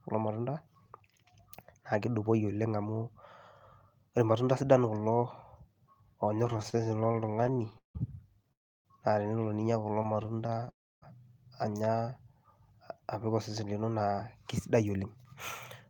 kulo matunda, naa kedupoi oleng' amu ilmatunda sidan kulo onyorr osesen loltungani naa tenelo ninya kulo matunda anya apik osesen lino naa kaisidai oleng'.